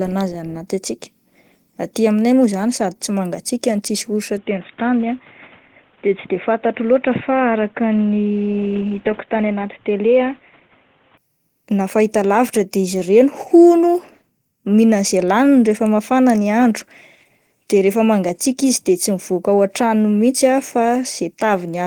an'azy any anaty hatsika, aty aminay moa zany sady tsy mangatsika no tsy misy orsa an-tendron-tany ah de tsy de fantatro loatra fa araka ny hitako tany anaty tele ah na fahitalavitra de izy ireny hono mihinana izay laniny rehefa mafana ny andro dia rehefa mangatsika izy de tsy mivoaka ao an-tranony mihintsy ah fa izay taviny